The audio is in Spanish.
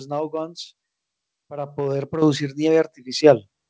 snow guns para poder producir nieve artificial.